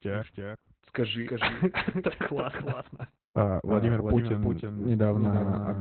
Ништяк. Скажи, это так классно. А, Владимир Путин недавно